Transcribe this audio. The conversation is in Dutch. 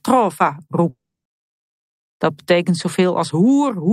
catastrofa roepen. Dat betekent zoveel als hoer,